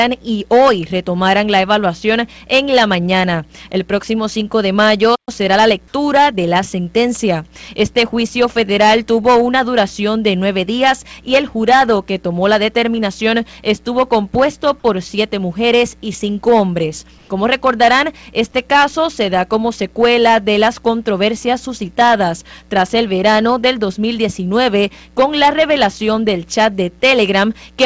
y hoy retomaran la evaluación en la mañana. El próximo 5 de mayo será la lectura de la sentencia. Este juicio federal tuvo una duración de nueve días y el jurado que tomó la determinación estuvo compuesto por siete mujeres y cinco hombres. Como recordarán, este caso se da como secuela de las controversias suscitadas tras el verano del 2019 con la revelación del chat de Telegram que